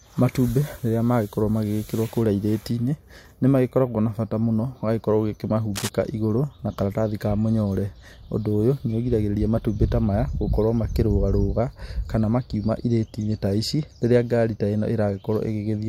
Matumbĩ rĩrĩa magĩkorwo magĩgĩkĩrwo kũrĩa irĩti-inĩ nĩ magĩkoragwo na bata mũno ũgagĩkorwo ũkĩmahumbĩka igũrũ na karatathi ka mũnyore. Ũndũ ũyũ nĩ ũrigagĩrĩria matumbĩ ta maya gũkorwo makĩrũgarũga kana gũkorwo makiuma irĩti-inĩ ta ici rĩrĩa ngari ta ĩno ĩragĩkorwo ĩgĩgĩthiĩ